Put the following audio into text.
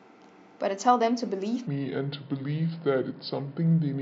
but I tell them to believe me and to believe that it's something they